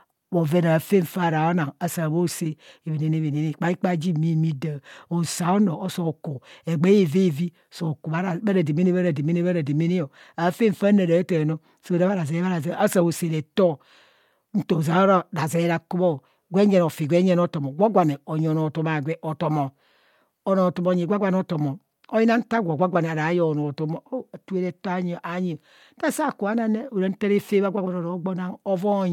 bhoven aafen faa ra na, asaa bho saa bhinini, bhinini ikpaikpo ajin bhimi daa, usen ọnọ isoo ku egbee wavi soo ku bha radaamana bha radaamana, bha radaamana o, aafan fa no ara taa no soo ra bha razee bha razee asaa reto nto zeara razee ra ku bho gwen je ne ofi gwen jene otom gwagwane otom. Oyina nta agwo gwane aara yee onoo tum bho. O, a tue neto aanyi nta saa kuba na re, ara nta ref bho agwa gwane oro avaa